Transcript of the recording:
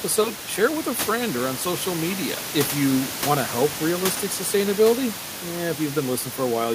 episode, share it with a friend or on social media. If you want to help realistic sustainability, Eh, if you've been listening for a while,